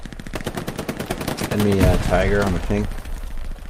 Send me a tiger on the pink.